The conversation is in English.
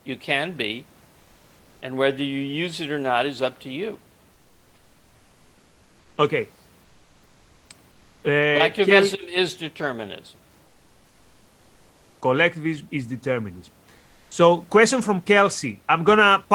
You can be, and whether you use it or not is up to you. Okay. Uh, Collectivism is determinism. Collectivism is determinism. So, question from Kelsey. I'm gonna